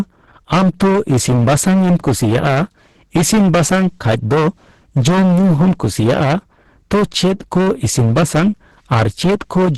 ᱟᱢ ᱛᱚ ᱤᱥᱤᱱᱼᱵᱟᱥᱟᱝ ᱮᱢ ᱠᱩᱥᱤᱭᱟᱜᱼᱟ, ᱤᱥᱤᱱᱼᱵᱟᱥᱟᱝ ᱠᱷᱟᱡ ᱫᱚ ᱡᱚᱢᱼᱧᱩ ᱦᱚᱸᱢ ᱠᱩᱥᱤᱭᱟᱜᱼᱟ, ᱛᱚ, ᱪᱮᱫ ᱠᱚ ᱤᱥᱤᱱᱼᱵᱟᱥᱟᱝ ᱟᱨ ᱪᱮᱫ ᱠᱚ